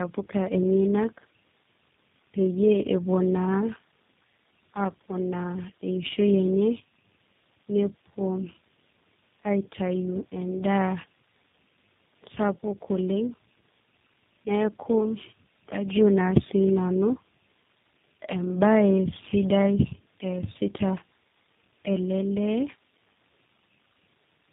tapuka enyanak peepuo aaponaa eishio enye ,ajo naa nanu embaye sidai eesita ele lee